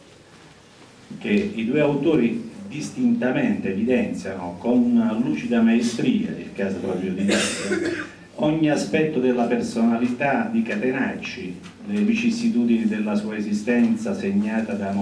che i due autori distintamente evidenziano con lucida maestria, il caso proprio di Dante, ogni aspetto della personalità di Catenacci, le vicissitudini della sua esistenza segnata da